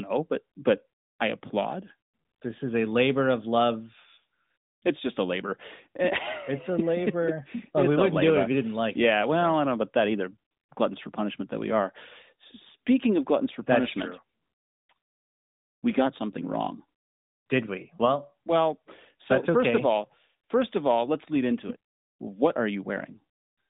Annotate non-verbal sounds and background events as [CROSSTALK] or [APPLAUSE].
know, but but I applaud. This is a labor of love. It's just a labor. it's a labor. [LAUGHS] Oh, well, it's we wouldn't do it if you didn't like yeah, it. Yeah, well, so. I don't know about that either. Gluttons for punishment that we are. Speaking of gluttons for punishment, we got something wrong. Did we? Well, well. So okay. first of all, first of all, let's lead into it what are you wearing?